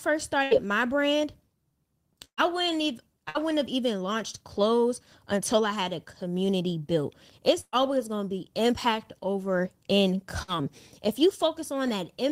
first started my brand, I wouldn't even I wouldn't have even launched clothes until I had a community built. It's always going to be impact over income. If you focus on that